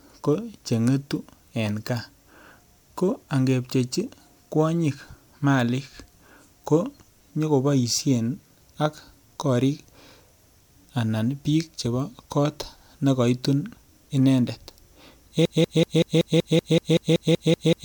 ko cheng'etu en kaa ko angepchechi kwonyik malik ko nyokoboishen ak korik anan piik chepo koot nekaitun inendet en